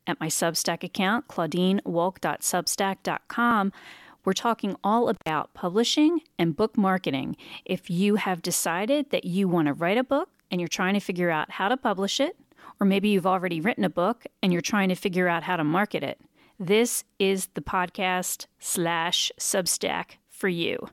at my Substack account, claudinewolk.substack.com. We're talking all about publishing and book marketing. If you have decided that you want to write a book and you're trying to figure out how to publish it, or maybe you've already written a book and you're trying to figure out how to market it, this is the podcast slash Substack for you.